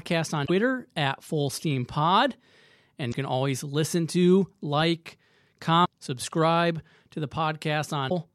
podcast on Twitter at Full Steam Pod. And can always listen to, like, comment, subscribe to the podcast on